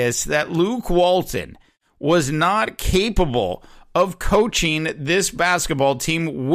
that Luke Walton was not capable of coaching this basketball team